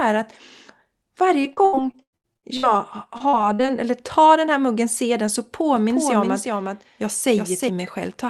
här att varje gång jag har den eller tar den här muggen, ser den, så påminns jag om att jag säger till mig själv, ta